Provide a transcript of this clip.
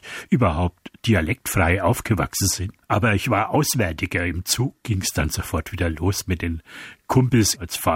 überhaupt dialektfrei aufgewachsen sind. Aber ich war Auswärtiger im Zug, ging es dann sofort wieder los mit den Kumpels als